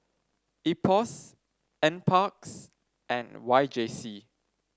IPOS NParks and Y J C